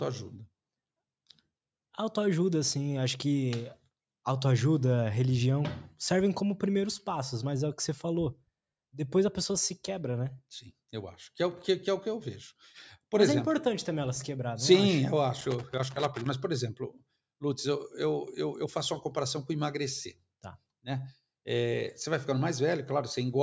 autoajuda. Autoajuda, sim, acho que autoajuda, religião, servem como primeiros passos, mas é o que você falou depois a pessoa se quebra, né? Sim, eu acho. Que é o que, que, é o que eu vejo. Por Mas é exemplo, é importante também ela se quebrar, não Sim, eu acho. Eu acho que ela aprende. Mas, por exemplo, Lutz, eu, eu, eu, eu, faço uma comparação com emagrecer. Tá. Né? É, você vai ficando mais velho, claro, você engorda.